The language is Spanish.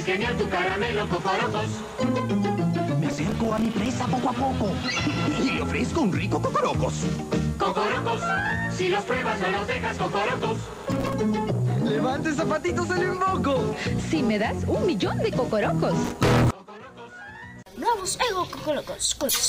genial tu caramelo, cocorocos. Me acerco a mi presa poco a poco y le ofrezco un rico cocorocos. Cocorocos, si los pruebas no los dejas, cocorocos. Levante zapatitos en el invoco. Si me das un millón de cocorocos. Nuevos Ego Cocorocos con